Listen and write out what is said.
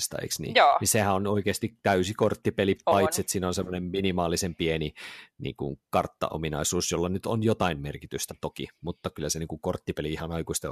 eikö niin? Joo. Niin sehän on oikeasti täysi korttipeli, paitsi että siinä on semmoinen minimaalisen pieni niin kuin karttaominaisuus, jolla nyt on jotain merkitystä toki, mutta kyllä se niin kuin korttipeli ihan aikuisten